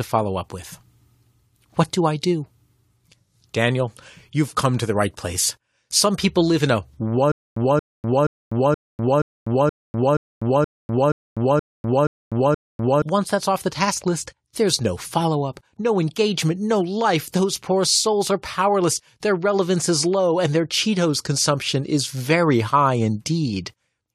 to follow up with. What do I do? Daniel, you've come to the right place. Some people live in a one Once that's off the task list, there's no follow up, no engagement, no life. Those poor souls are powerless. Their relevance is low and their Cheetos consumption is very high indeed.